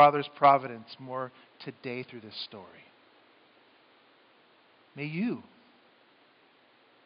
Father's providence more today through this story. May you.